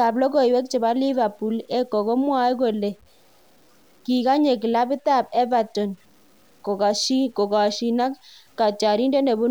ab lokoiwek chebo Liverpool Echo komwae kole kikanye klabit ab Everton kokasyin ak katyarindet nebunu